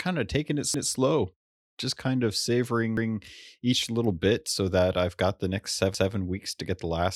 kind of taking it slow just kind of savoring each little bit so that I've got the next seven weeks to get the last